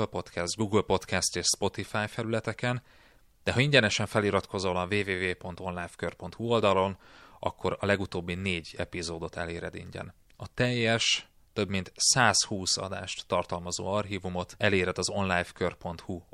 Podcast, Google Podcast és Spotify felületeken, de ha ingyenesen feliratkozol a www.onlifekör.hu oldalon, akkor a legutóbbi négy epizódot eléred ingyen. A teljes, több mint 120 adást tartalmazó archívumot eléred az onlifekör.hu